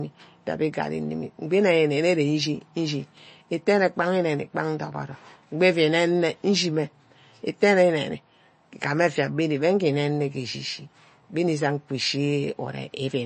ndep garri nnime egbi înemi-mene nne j́enchi nchi. îtene k̉pa eneni kpa ndoboro. egbi ufu înene-ne nshî me eten îneni igame affía wo igínene ke echi chi. gbange îchi ke ure. ufu